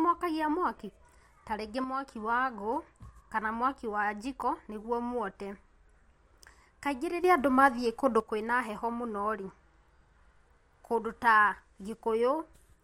nĩmwakagia mwaki?ta rĩngĩ mwaki wa ngũ kana mwaki wa njiko nĩguo mwote. Kaingĩ rĩrĩa andũ mathiĩ kũndũ kwĩna heho mũno rĩ kũndũ ta Gĩkũyũ